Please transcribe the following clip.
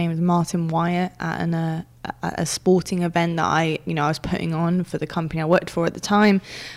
name is Martin Wyatt at an uh, a sporting event that I, you know, I was putting on for the company I worked for at the time.